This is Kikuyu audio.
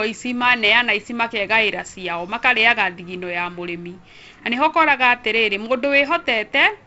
ici manenana ici makegaĩra ciao makarĩaga thigino ya mũrĩmi. Na nĩho ũkoraga atĩrĩrĩ, mũndũ wĩhotete